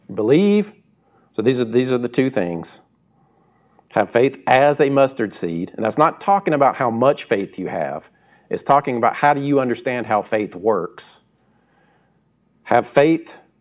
believe. So these are, these are the two things. Have faith as a mustard seed. And that's not talking about how much faith you have, it's talking about how do you understand how faith works. Have faith